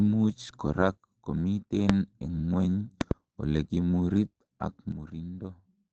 imuch korak komiten en ngweny olekokimurit ak murindo